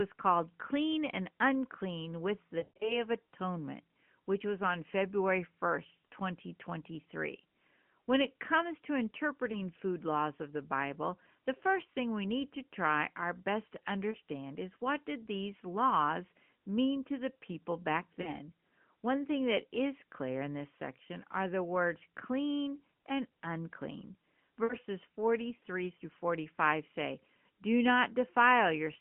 was called Clean and Unclean with the Day of Atonement, which was on February 1st, 2023. When it comes to interpreting food laws of the Bible, the first thing we need to try our best to understand is what did these laws mean to the people back then? One thing that is clear in this section are the words clean and unclean. Verses 43 through 45 say, Do not defile